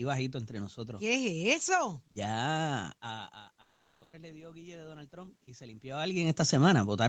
bajito entre nosotros. ¿Qué es eso? Ya a, Ramón Torres le dio guille de Donald Trump y se limpió a alguien esta semana. Votaron